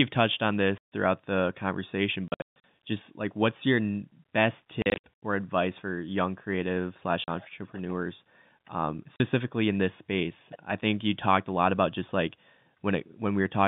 you've touched on this throughout the conversation, but just like, what's your best tip or advice for young creative slash entrepreneurs, um, specifically in this space? I think you talked a lot about just like when it when we were talking